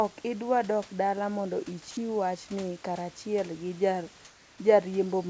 ok idwa dok dala mondo ichiw wach in karachiel gi jariembo